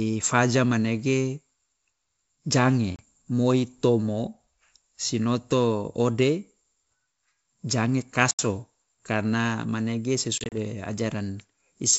i faja manege jange. Moi, tomo, sinoto ode, jange kaso. Karena manege sesuai de ajaran islam